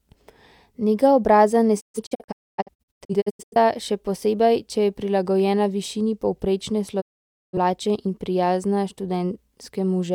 Nega obraza ne sme čakati trideseta, še posebej, če je prilagojena višini povprečne plače in prijazna študentskemu